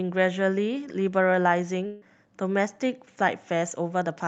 been gradually liberalising domestic flight fares over the past